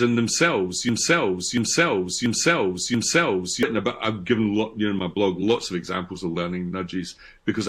in themselves, you written about, I've given you know in my blog lots of examples of learning nudges because